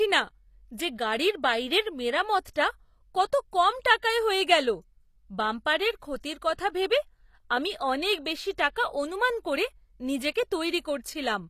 না যে গাড়ির বাইরের মেরামতটা কত কম টাকায় হয়ে গেল! বাম্পারের ক্ষতির কথা ভেবে আমি অনেক বেশি টাকা অনুমান করে নিজেকে তৈরি করছিলাম।